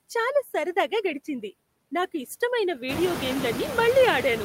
చాలా సరదాగా గడిచింది. నాకు ఇష్టమైన వీడియో గేమ్లన్నీ మళ్లీ ఆడాను.